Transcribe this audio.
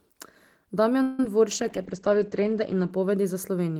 Damjan Dvoršek je predstavil trende in napovedi za Slovenijo.